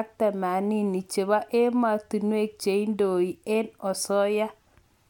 ak tamanini cheba ematunwek cheindoe en asooya